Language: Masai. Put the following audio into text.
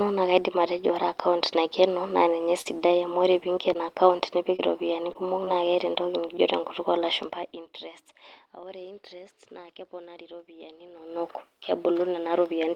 naa kaidim atejo ore account naikeno naa ninye sidai. Amu ore pee iinken account nipik irropiyiani kumok naa keeta entoki nikijo te nkutuk oo lashumpa interest. Aa ore interest naa keponari irropiyiani inonok kebula nena ropiyiani